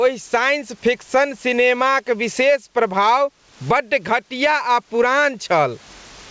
ओहि science fiction सिनेमाक विशेष प्रभाव बड्ड घटिया आ पुरान छल।